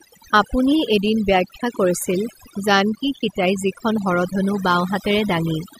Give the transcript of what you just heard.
আপুনিয়েই এদিন ব্যাখ্যা কৰিছিল জানকী সীতাই যিখন হৰধনু বাওঁ হাতেৰে দাঙি